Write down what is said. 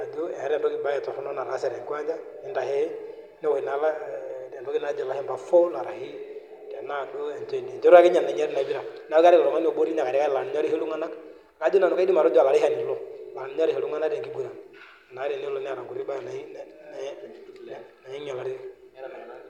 ajo eeta naa em`baye torrono nataase te nkiwancha nintasheshe. Newosh naa e entoki najo ilashumba foul arashu tenaa duo enchoto ake ninye nainyiari ina pira. Niaku keeta ilo tung`ani obo otii katikati laa ninye orishu iltung`anak, kajo nanu atejo olarishani ilo laa ninye orish iltung`anak te nkiguran naa tenelo neeta nkuti baa naa nainyialari.